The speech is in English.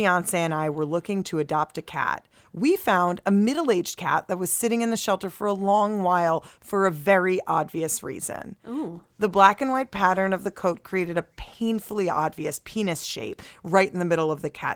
fiance and I were looking to adopt a cat. We found a middle aged cat that was sitting in the shelter for a long while for a very obvious reason. Ooh. The black and white pattern of the coat created a painfully obvious penis shape right in the middle of the cat's